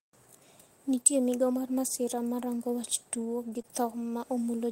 Nitie migao mar masira marang'o wach tuo gi tho ma omulo